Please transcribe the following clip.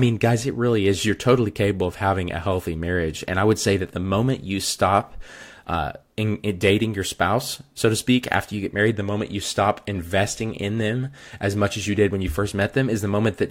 mean, guys, it really is. You're totally capable of having a healthy marriage. And I would say that the moment you stop, uh, in, in dating your spouse, so to speak, after you get married, the moment you stop investing in them as much as you did when you first met them is the moment that,